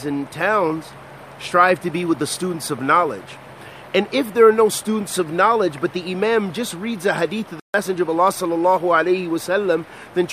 and towns, strive to be with the students of knowledge. And if there are no students of knowledge, but the Imam just reads a hadith of Messenger of Allah sallallahu alaihi wasallam, then